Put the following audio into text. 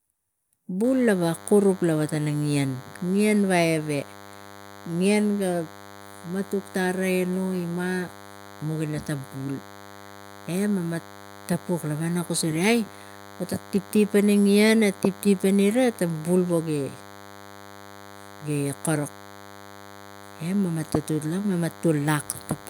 bul lava kurup lava tana ngien. ngien ta bul eh mama tapuk nak kusi ri ai tiptip ina ngien eta tip tip tara ta bul money ta bul gi korok ina tatut lava mama tul lak ki tapuk